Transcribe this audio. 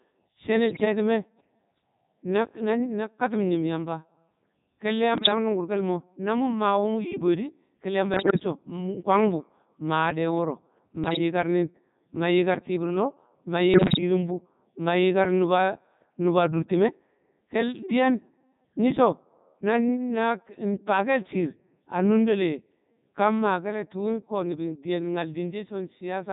shenil tetime na- na ketine nyina yamba, kelle yamba yang nungur kel ma na moma mu nyi bwe din kelle yamba yang ye shi so nkwang by maa de woro, man yikar nin, man yikar tidir loo, man yikar yirumbu, man yikan nuba nuba dur time, kel- diyen nye so- na- nan- faa kel shiir a nunde le, kan make le tuko diyen nibi nyal din she son siyasa